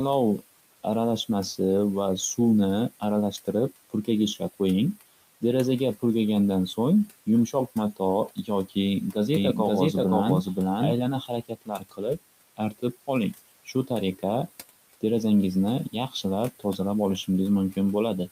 Tozalov aralashmasi va suvni aralashtirib purkagichga qo'ying derazaga purkagandan so'ng yumshoq mato yoki gazeta qog'ozi bilan aylana xarakatlar qilib artib oling shu tariqa derazangizni yaxshilab tozalab olishgiz mumkin bo'ladi.